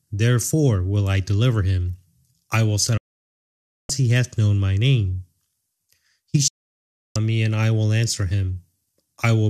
therefore will I deliver him. I will set he hath known my name. He shall upon me, and I will answer him. I will